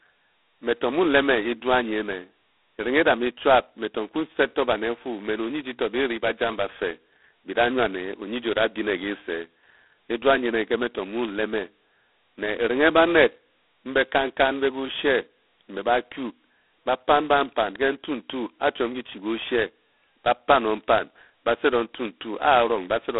metor nwu den a ku baned ba ku le oshie ba beni pam mpan ba sel ur entu intu ba sel